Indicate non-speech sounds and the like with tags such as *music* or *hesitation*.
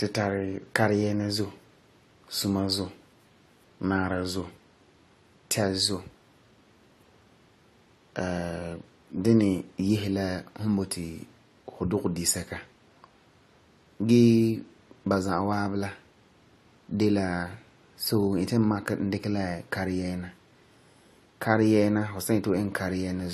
tu tari kareyɛɛna zom, suma zom, naara zone, tɛa zom. *hesitation* dini yese la fu boti fu dugɛ di sɛka. Gee ba za'a waabi la, de la, so n yeti n dikɛ makɛ la kareyɛɛna. Fu san yeti fu iŋɛ kareyɛɛna